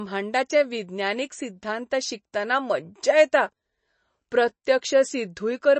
ब्रह्मांडाचे विज्ञानीक सिध्दांत शिकतना मज्जा येता. प्रत्यक्ष सिद्धूय